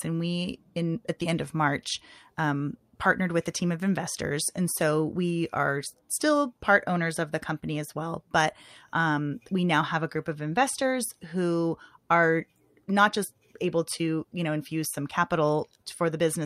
and we in at the end of March um partnered with a team of investors and so we are still part owners of the company as well but um, we now have a group of investors who are not just able to you know infuse some capital for the business